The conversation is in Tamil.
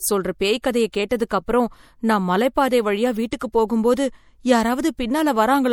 சொல்ற பேய் கதைய கேட்டதுக்கு அப்புறம், நான் மலை பாதை வழியா வீட்டுக்குப் போகும்போது யாராவது பின்னால வராங்களானு